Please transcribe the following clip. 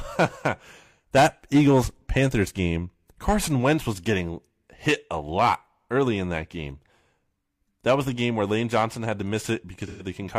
that Eagles Panthers game, Carson Wentz was getting hit a lot early in that game. That was the game where Lane Johnson had to miss it because the